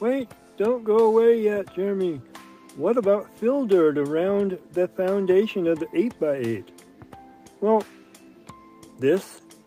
Wait, don't go away yet, Jeremy. What about fill dirt around the foundation of the 8x8? Well, this